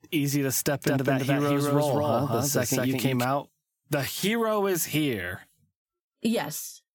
easy to step into that hero's role, huh? The second you came out, the hero is here. Yes,